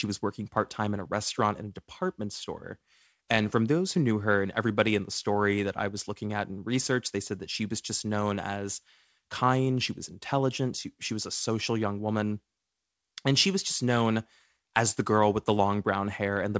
she was working part time in a restaurant and a department store. And from those who knew her and everybody in the story that I was looking at in research, they said that she was just known as kind, she was intelligent, she, she was a social young woman. And she was just known as the girl with the long brown hair and the